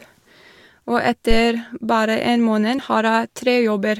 Og etter bare en måned har jeg tre jobber.